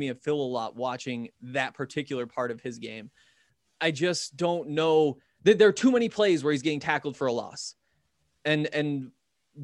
me of Phil a lot watching that particular part of his game. I just don't know that there are too many plays where he's getting tackled for a loss. And, and